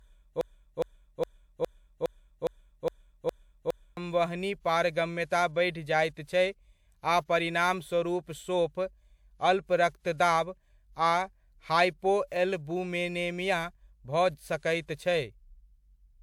संवहनी पारगम्यता बढ़ि जाइत छै आ परिणामस्वरूप शोफ, अल्परक्तदाब, आ हाइपोएलबुमिनेमिया भऽ सकैत छै।